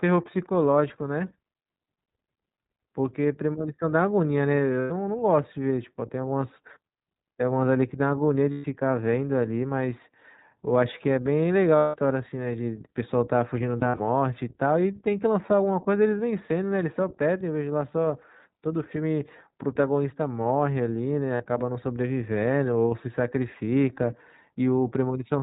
terror psicológico, né? Porque Premonição dá agonia, né? Eu não, não gosto de ver. Tipo, tem algumas Tem algumas ali que dá uma agonia de ficar vendo ali, mas eu acho que é bem legal história assim, né? De o pessoal tá fugindo da morte e tal. E tem que lançar alguma coisa, eles vencendo, né? Eles só pedem, eu vejo lá só todo filme, o protagonista morre ali, né? Acaba não sobrevivendo ou se sacrifica. E o Premonição